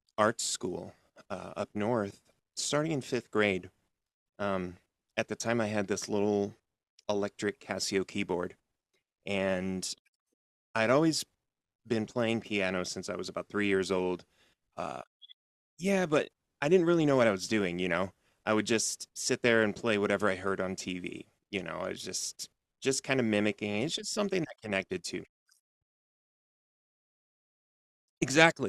art school uh, up north starting in fifth grade. Um, at the time, I had this little electric Casio keyboard, and I'd always been playing piano since I was about three years old. Uh, yeah, but I didn't really know what I was doing, you know? I would just sit there and play whatever I heard on TV. You know, I was just just kind of mimicking. It's just something that connected to Exactly,